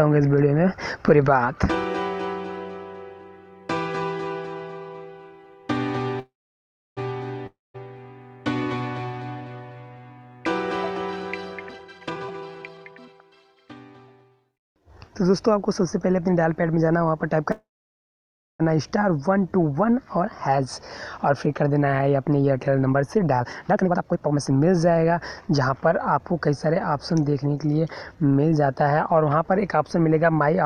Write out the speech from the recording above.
बताऊँगा इस वीडियो में पूरी बात तो दोस्तों आपको सबसे पहले अपने डायल पैड में जाना है वहाँ पर टाइप करना है स्टार वन टू वन और हैज़ और फिर कर देना है अपने एयरटेल नंबर से डायल डायल करने के बाद आपको एक पॉपअप मैसेज मिल जाएगा जहाँ पर आपको कई सारे ऑप्शन देखने के लिए मिल जाता है और वहाँ पर एक ऑप्शन मिलेगा माई